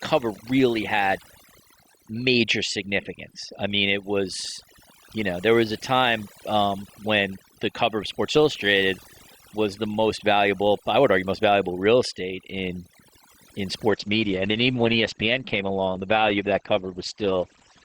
cover really had major significance. I mean, it was, you know, there was a time um, when the cover of Sports Illustrated was the most valuable, I would argue, most valuable real estate in in sports media. And then even when ESPN came along, the value of that cover was still